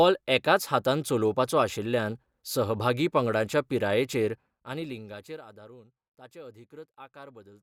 Ball एकाच हातान चलोवपाचो आशिल्ल्यान, सहभागी पंगडांच्या पिरायेचेर आनी लिंगाचेर आदारून ताचे अधिकृत आकार बदलतात.